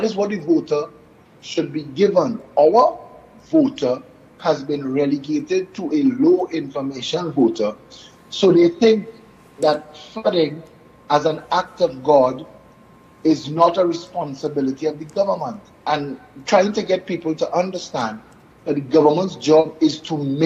is what the voter should be given. Our voter has been relegated to a low information voter. So they think that flooding as an act of God is not a responsibility of the government. And trying to get people to understand that the government's job is to